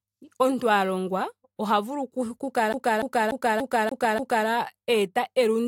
Omuntu a longwa oha vulu oku kala eeta